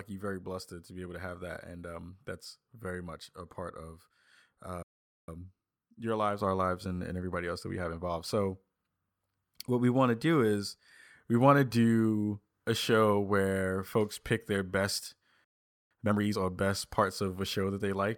lucky, very blessed to, be able to have that. And um, that's very much a part of um, your lives, our lives, and, and everybody else that we have involved. So what we want to do is we want to do a show where folks pick their best memories or best parts of a show that they liked